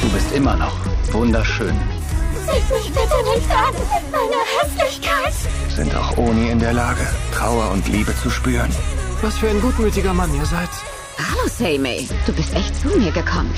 Du bist immer noch wunderschön. Sieh mich bitte nicht an, meine Hässlichkeit. Sind auch Oni in der Lage, Trauer und Liebe zu spüren. Was für ein gutmütiger Mann ihr seid. Hallo, Seimei. Du bist echt zu mir gekommen.